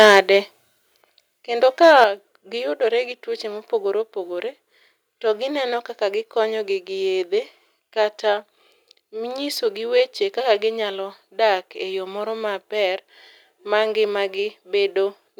nade. Kendo ka giyudore gi tuoche mopogore opogore, to gineno kaka gikonyogi gi yedhe kata nyisogi weche kaka ginyalo dak e yo moro maber ma ngimagi bedo